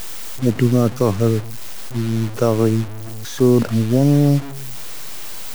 ⵎⴰⴷⵓ ⵎⴰ ⵣⴰⵀⴰⵔⴰⵜ ⵉⵏ ⵜⴰⵣⵉⵍ ⵙⵓⵔ ⴰⵏⴷⵉⵢⴰⵏ